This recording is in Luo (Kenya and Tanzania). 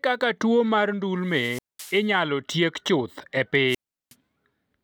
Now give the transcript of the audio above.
kaka tuo mar ndulme inyalo tiek chuth e piny?